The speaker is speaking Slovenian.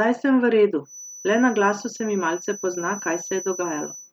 Zdaj sem v redu, le na glasu se mi malce pozna, kaj se je dogajalo.